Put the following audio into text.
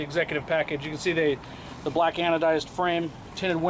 executive package. You can see they, the black anodized frame, tinted